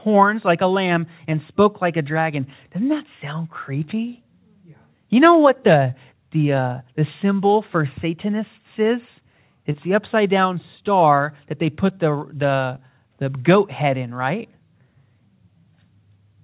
horns like a lamb and spoke like a dragon. Doesn't that sound creepy? Yeah. You know what the, the, uh, the symbol for Satanists is? It's the upside down star that they put the, the, the goat head in, right?